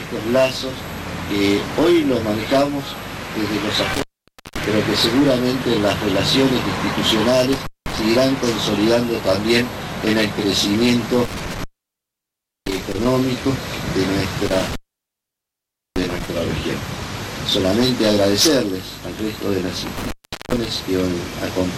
estos lazos que hoy los manejamos desde los aspectos, pero que seguramente las relaciones institucionales seguirán consolidando también en el crecimiento económico de nuestra nuestra región. Solamente agradecerles al resto de las instituciones que